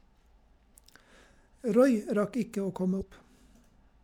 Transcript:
Roy rakk ikke å komme opp.